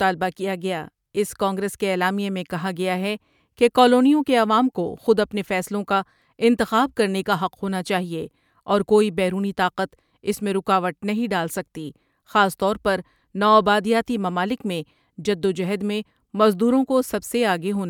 مطالبہ کیا گیا اس کانگریس کے اعلامیے میں کہا گیا ہے کہ کالونیوں کے عوام کو خود اپنے فیصلوں کا انتخاب کرنے کا حق ہونا چاہئے اور کوئی بیرونی طاقت اس میں رکاوٹ نہیں ڈال سکتی خاص طور پر نوآبادیاتی ممالک میں جدوجہد میں مزدوروں کو سب سے آگے ہونا